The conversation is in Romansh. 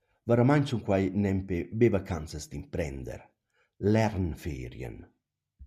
Vairamaing sun quai nempe be vacanzas d'imprender - Lernferien.